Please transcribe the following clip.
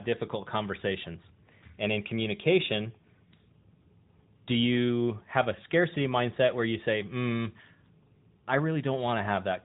difficult conversations. And in communication, do you have a scarcity mindset where you say, hmm, I really don't want to have that